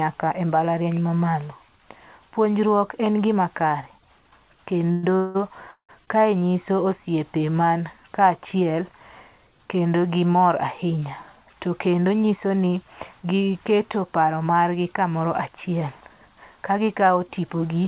nyaka e mbalariany mamalo. Puonjruok en gima kare. Kendo kae nyiso osiepe man ka achiel kendo gimor ahinya. Tokendo nyiso ni giketo paro margi kamaro achiel ka gikawo tipogi